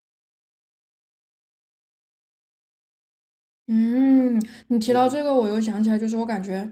嗯，你提到这个，我又想起来，就是我感觉